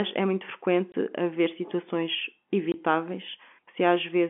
é muito frequente haver situações evitáveis se às vezes